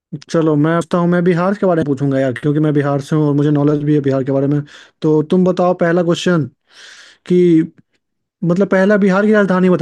चलो मैं पूछता हूँ मैं बिहार के बारे पूछूंगा यार क्योंकि मैं बिहार से हूँ और मुझे नॉलेज भी है बिहार के बारे में तो तुम बताओ पहला क्वेश्चन कि मतलब पहला बिहार की राजधानी बता